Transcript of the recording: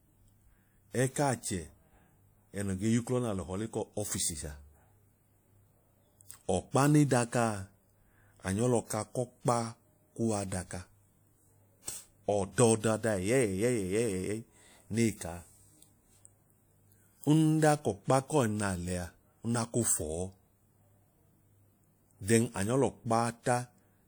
ẹkaachẹ ẹnoo ge y'uklọ n'alọ họọ le k'offices a, ọkpa ne da kaa anyọ lọka k'ọkpa kuwaa daka. Ọdọọdọda ẹyẹẹyẹẹyẹẹyẹi nei kaa, nda k'ọkpa kọọ naa lẹa nda ko fọọ then anyọọ l'ọkpata